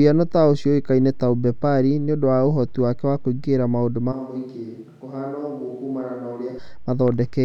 Mũhiano ta ũcio ũĩkaine ta ũmbepari nĩũndũ wa ũhoti wake wa gwĩkĩrĩra maũndũ ma mũingi, na kũhana ũguo kumana na ũrĩa mathondekirwo